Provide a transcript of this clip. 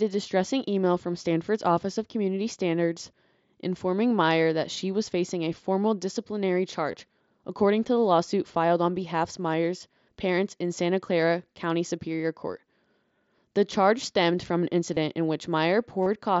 a distressing email from Stanford's Office of Community Standards informing Meyer that she was facing a formal disciplinary charge, according to the lawsuit filed on behalf of Meyer's parents in Santa Clara County Superior Court. The charge stemmed from an incident in which Meyer poured coffee